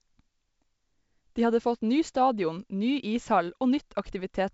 De hadde fått ny stadion, ny ishall og nytt